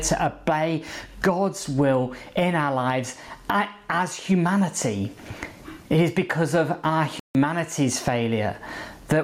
to obey God's will in our lives as humanity. It is because of our humanity's failure that